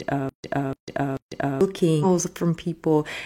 looking signals from people.